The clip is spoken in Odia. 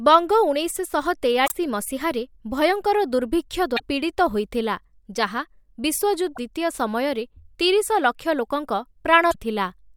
ବଙ୍ଗ ଉଣେଇଶଶହ ତେୟାଳିଶି ମସିହାରେ, ଭୟଙ୍କର ଦୁର୍ଭିକ୍ଷ ପୀଡ଼ିତ ହୋଇଥିଲା, ଯାହା ବିଶ୍ୱଯୁଦ୍ଧ-ଦ୍ଵିତୀୟ ସମୟରେ ତିରିଶ ଲକ୍ଷ ଲୋକଙ୍କ ପ୍ରାଣ ନେଇଥିଲା